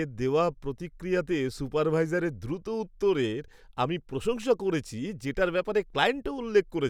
দেওয়া প্রতিক্রিয়াতে সুপারভাইজারের দ্রুত উত্তরের আমি প্রশংসা করেছি যেটার ব্যাপারে ক্লায়েন্টও উল্লেখ